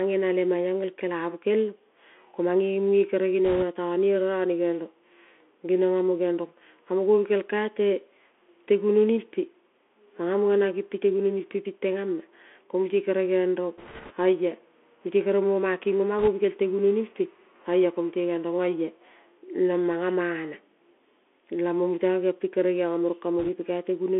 ngenalema iong el kelabu kelong, kemange munge kere geniong eatone ere one geniong rong, geniong eamo geniong rong kamo gobikal kaite gunonimpe, manga munga na ngempi te gunonimpe ping teang ma, ko mute kere geiong rong oia mute kere mo mangiking oma gobikel te gunonimpe, oia ko mute geiong rong oia rong mange mana lamong mota kere geingea mo rong ka mo gel kai le